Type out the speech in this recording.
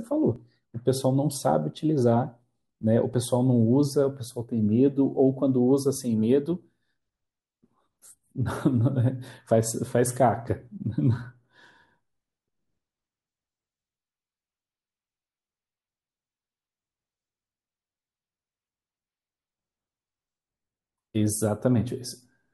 falou. O pessoal não sabe utilizar, né? O pessoal não usa, o pessoal tem medo, ou quando usa sem medo, não- não é- faz, faz caca. Exatamente isso.